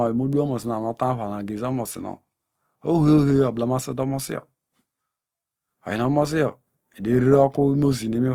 oyo modu omosina mobanu uvayna gesi omosinow ohoyo ohoyo oblemasete omosiyo oyi nu omosiyo edere oku imomosi nu